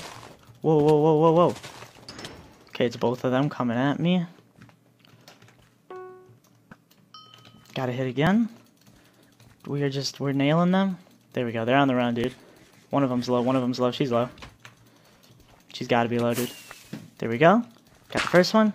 Whoa, whoa, whoa, whoa, whoa. Okay, it's both of them coming at me. Gotta hit again. We are just, we're nailing them. There we go. They're on the run, dude. One of them's low. One of them's low. She's low. She's gotta be low, dude. There we go. Got the first one.